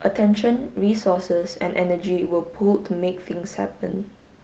attention resources and energy were pooled to make things happen